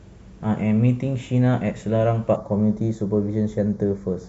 I am meeting Sheena at Selarang Park Community Supervision Centre first